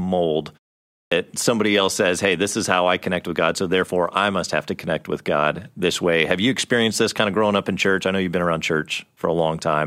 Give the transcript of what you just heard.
mold that somebody else says, hey, this is how I connect with God, so therefore I must have to connect with God this way. Have you experienced this kind of growing up in church? I know you've been around church for a long time,